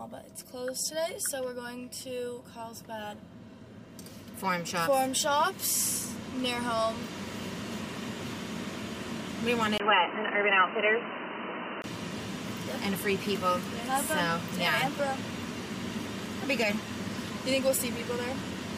but it's closed today. So we're going to Carlsbad Form Shops. Form Shops near home. We wanted wet and Urban Outfitters and free people. Yeah, so yeah, that be good. You think we'll see people there?